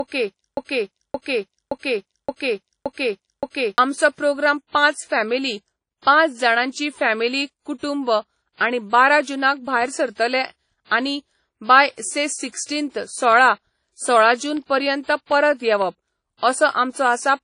okay आमचो programme पांच family पांच जाणांची फेमिली कुटूंब आणी बारा जुनाक भायर सरतले आनी बाय से सिक्सटीन्थ सोळा, सोळा जून पर्यांत परत येवप, असो आमचो आसा